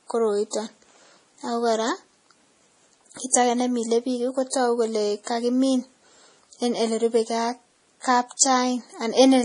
koroito ago kora kit age ne imile biik kotogu kole kagimin en ele rupeke ak kapchain en ele